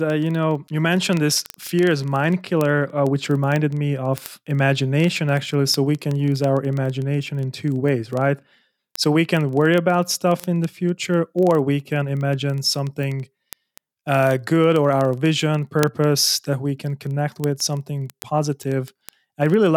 uh, you know, you mentioned this fear is mind killer, uh, which reminded me of imagination actually. So we can use our imagination in two ways, right? So we can worry about stuff in the future, or we can imagine something uh, good or our vision, purpose that we can connect with, something positive. I really